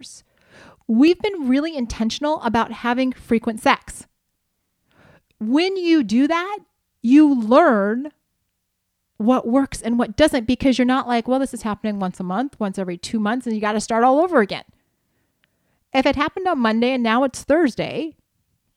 years we've been really intentional about having frequent sex. When you do that, you learn what works and what doesn't because you're not like, well, this is happening once a month, once every two months, and you got to start all over again. If it happened on Monday and now it's Thursday,